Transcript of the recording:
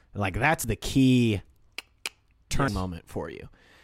Like that's the key turning yes. moment for you.